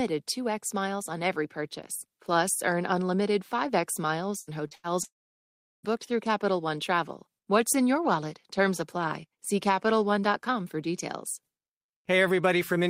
2x miles on every purchase. Plus, earn unlimited 5x miles on hotels booked through Capital One Travel. What's in your wallet? Terms apply. See CapitalOne.com for details. Hey, everybody, from